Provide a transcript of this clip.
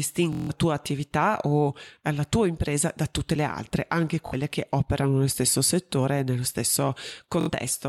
contraddistingue tua attività o eh, la tua impresa da tutte le altre, anche quelle che operano nello stesso settore e nello stesso contesto?